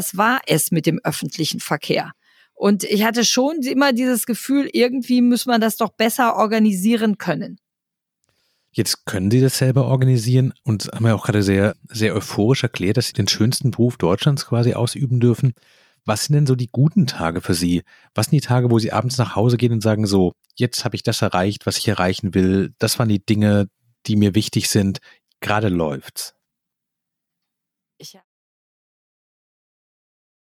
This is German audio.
das war es mit dem öffentlichen Verkehr. Und ich hatte schon immer dieses Gefühl, irgendwie muss man das doch besser organisieren können. Jetzt können Sie das selber organisieren und haben ja auch gerade sehr, sehr euphorisch erklärt, dass Sie den schönsten Beruf Deutschlands quasi ausüben dürfen. Was sind denn so die guten Tage für Sie? Was sind die Tage, wo Sie abends nach Hause gehen und sagen so, jetzt habe ich das erreicht, was ich erreichen will. Das waren die Dinge, die mir wichtig sind. Gerade läuft's. Ich habe gerade kurz einen Moment darüber